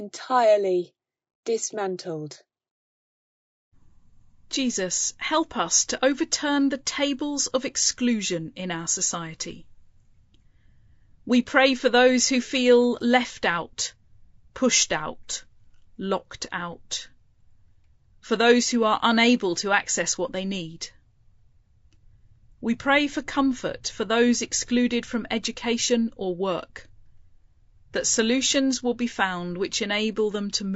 entirely dismantled. Jesus, help us to overturn the tables of exclusion in our society. We pray for those who feel left out, pushed out, locked out, for those who are unable to access what they need we pray for comfort for those excluded from education or work, that solutions will be found which enable them to